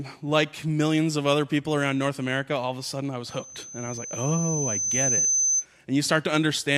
like millions of other people around North America, all of a sudden I was hooked. And I was like, oh, I get it. And you start to understand